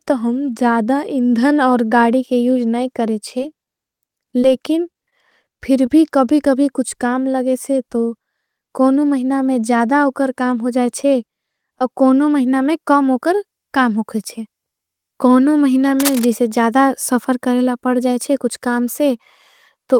तो हम ज़्यादा इंधन और गाड़ी के यूज नाई करेछे। लेकिन फिर भी कभी कभी कुछ काम लगेछे तो कौनो। महिना में ज़्यादा आओकर काम हो जाएछे और कौनो। महिना में कौम आओकर काम होगेछे कौनो महिना में। जिसे ज़्यादा सफर करेला पड़ जाएछे कुछ काम से तो।